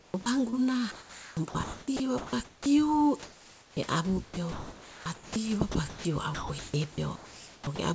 vagunah, abua tii vapa kiu, eh avu peo ati vapa kiu, avu oete peo. Ok avu